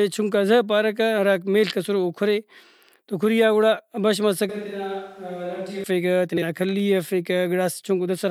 ئ چنکا زہ پارکہ ہراکہ میلک اسرہ او کھرے تو کھریئا گڑا بش مسکہ تینا لٹ ئے ہرفیکہ تینا کلی ئے ہرفیکہ گڑاس چُھنکو دستر